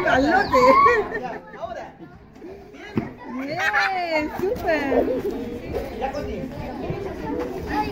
al lote. Ya, ahora. Bien. Bien, super. Ya contigo.